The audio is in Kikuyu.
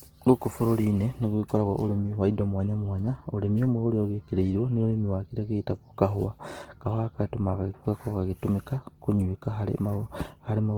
Gũkũ bũrũri-inĩ nĩ gũgĩkoragwo ũrĩmi wa indo mwanya mwanya ũrĩmi ũmwe ũrĩa ũgũkĩrĩirwo nĩ ũrĩmi wa kĩrĩa gĩgĩtagwo kahũa. Kahũa gaka gagĩkoragwo gagĩtũmĩka kũnyuĩka harĩ maũndũ